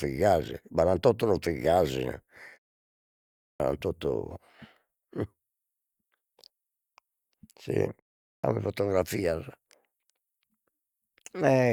fit gasi barantotto non fit gasi e, barantotto fotografias, e